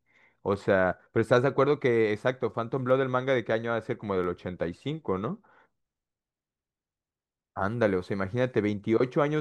O sea, pero estás de acuerdo que, exacto, Phantom Blood, el manga de qué año va a ser como del 85, Ándale, o sea, imagínate, 28 años